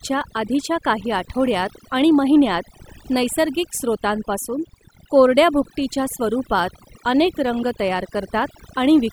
आधीच्या काही आठवड्यात आणि महिन्यांत नैसर्गिक स्त्रोतांपासून कोरड्या भुकटीच्या स्वरूपात अनेक रंग तयार करतात आणि